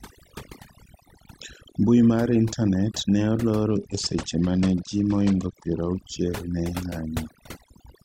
mbui mar intanet ne olor eseche mane ji moingo piero auchiel ne ng'anyo